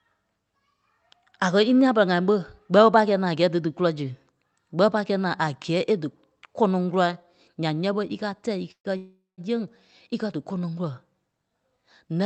a kɛ̀ í nîa pɛlɛɛ ŋai ɓe pâi kɛ́i na a gɛ́ɛ dí dí kula zu? Gbɛ̂ɛ ɓé pâi kɛ́ naa a gɛ́ɛ é dí kɔ́nɔŋ kúlai, ǹyaŋ yá ɓé íkaa tɛ́i íkɛ yèŋ íkɛ dí kɔ́nɔŋ kula.